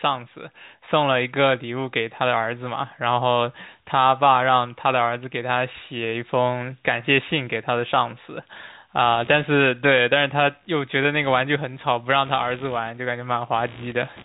上司送了一个礼物给他的儿子嘛，然后他爸让他的儿子给他写一封感谢信给他的上司，啊、但是对，但是他又觉得那个玩具很吵，不让他儿子玩，就感觉蛮滑稽的。